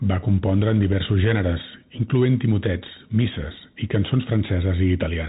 Va compondre en diversos gèneres, incloent-hi motets, misses i cançons franceses i italianes.